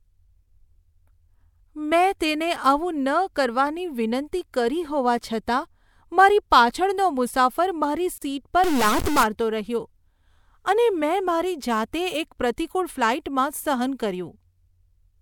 મેં તેને આવું ન કરવાની વિનંતી કરી હોવા છતાં મારી પાછળનો મુસાફર મારી સીટ પર લાત મારતો રહ્યો અને મેં મારી જાતે એક પ્રતિકુળ ફ્લાઈટમાં સહન કર્યું.